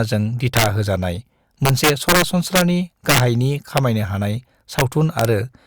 दिथाथा होजानाय मोनसे सरासनस्रानि गाहायनि खामायनो हानाय सावथुन आरो